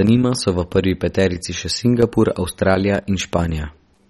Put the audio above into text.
njima so v prvi peterici še Singapur, Avstralija in Španija.